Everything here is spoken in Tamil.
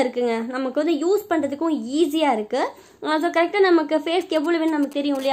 இருக்குங்க நமக்கு வந்து யூஸ் பண்ணுறதுக்கும் ஈஸியாக இருக்குது ஸோ கரெக்டாக நமக்கு ஃபேஸ்க்கு எவ்வளோ வேணும் நமக்கு தெரியும் இல்லையா